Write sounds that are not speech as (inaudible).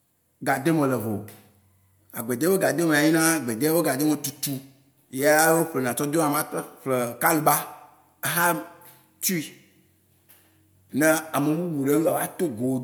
gademe le vo. Agbede be gademea enyi na agbede be gademe tutu. Yea wó ple na tsɔ dona (unintelligible) kaluba atui, ne ame bubu ɖe m'gba va to go wò